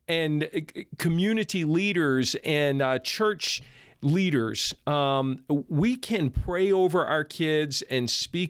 and uh, community leaders and uh, church leaders, um, we can pray over our kids and speak